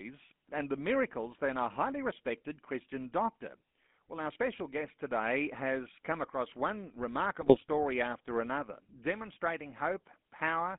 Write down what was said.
and the miracles than a highly respected Christian doctor? Well, our special guest today has come across one remarkable story after another, demonstrating hope, power,